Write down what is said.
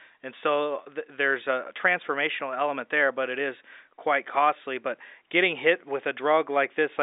and so th- there's a transformational element there, but it is quite costly. But getting hit with a drug like this,